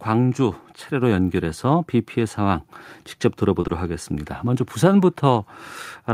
광주 차례로 연결해서 비 피해 상황 직접 들어보도록 하겠습니다. 먼저 부산부터